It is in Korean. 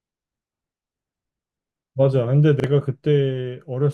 맞아. 근데 내가 그때 어렸을